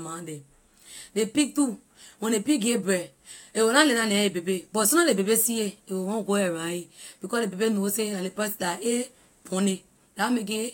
my the. ley pig too when ley pig give birth a will na lay down near a baby but soona ley baby see a, a will want go around a because ley baby know say la ley person la a born it la why make it